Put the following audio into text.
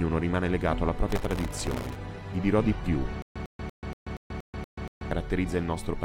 ognuno rimane legato alla propria tradizione. Vi dirò di più, un caratterizza il nostro